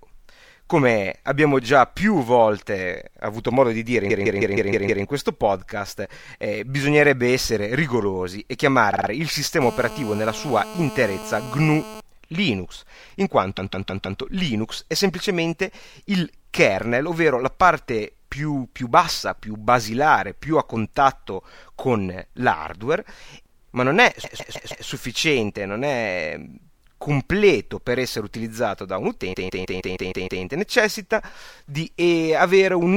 Come abbiamo già più volte avuto modo di dire in questo podcast, eh, bisognerebbe essere rigorosi e chiamare il sistema operativo nella sua interezza GNU Linux, in quanto Linux è semplicemente il kernel, ovvero la parte più, più bassa, più basilare, più a contatto con l'hardware, ma non è sufficiente, non è completo per essere utilizzato da un utente necessita di eh, avere un